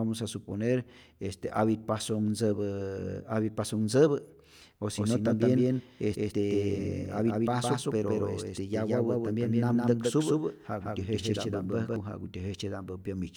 vamos a suponer este apit pasonh ntzäpää, apit pasonh ntzäpä o si no tambien este apit pasok pero este yawapä tambien namtä'ksupä ja'kutyä jejtzyeta'mpä mpäjku, ja'kutyä jejtzyeta'mpä pyämitzyi'u.